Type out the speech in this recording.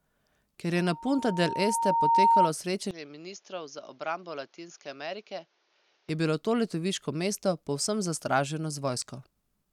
Ker je na Punta del Este potekalo srečanje ministrov za obrambo Latinske Amerike, je bilo to letoviško mesto povsem zastraženo z vojsko.